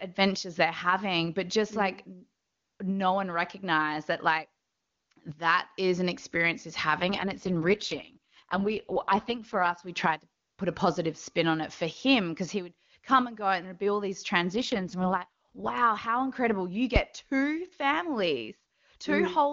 adventures they're having, but just mm-hmm. like know and recognize that, like, that is an experience is having and it's enriching. And we, I think for us, we tried to put a positive spin on it for him because he would come and go and there'd be all these transitions. And we we're like, wow, how incredible. You get two families two mm. whole